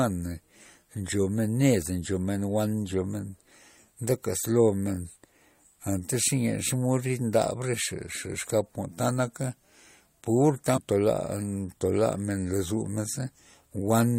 nchomen neda nchomen wan nchomen nde kazlomen anta len xomod rid ndab re xa- xa xa eskap ta naka pu tamod ntola- ntolamen lozomen za wan